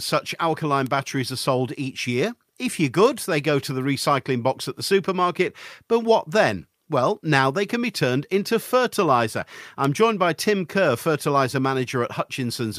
such alkaline batteries are sold each year. If you're good, they go to the recycling box at the supermarket. But what then? Well, now they can be turned into fertiliser. I'm joined by Tim Kerr, fertiliser manager at Hutchinson's